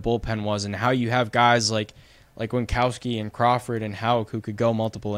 bullpen was and how you have guys like like Winckowski and Crawford and Houck who could go multiple